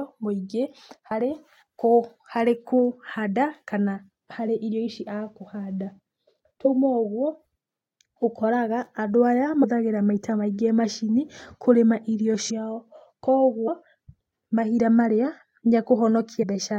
mũingĩ harĩ kũ harĩ kũhanda kana harĩ irio ici akũhanda. Twauma ũguo, ũkoraga andũ aya mahũthagĩra maita maingĩ macini kũrĩma irio ciao, kuoguo mahinda marĩa nĩekũhonokia mbeca